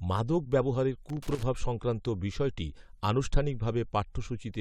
মাদক ব্যবহারের কূপ্রভাব সংক্রান্ত বিষয়টি আনুষ্ঠানিকভাবে পাঠ্যসূচিতে